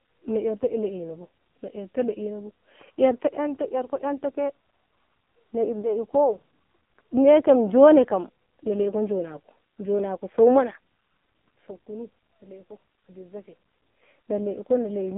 na erto ma lai nobu erto ento arko yento do na in laiko joni kam na laika juna kum. junakum sau nawa sau kunum na laiko boi zaffe na laiko na laiko